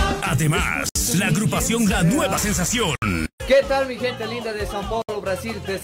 Además, la agrupación La Nueva Sensación. ¿Qué tal mi gente linda de San Paulo, Brasil? Te